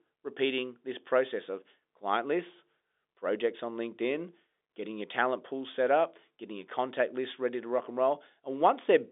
repeating this process of client lists, projects on LinkedIn, getting your talent pool set up, getting your contact list ready to rock and roll. And once they're